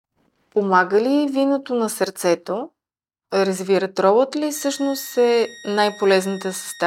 Помага ли виното на сърцето Резвератролът ли всъщност е най-полезната съставка